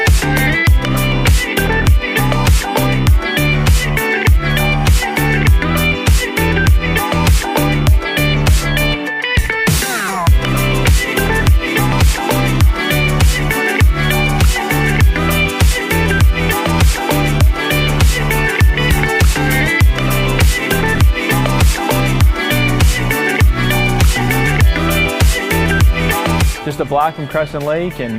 Just a block from Crescent Lake and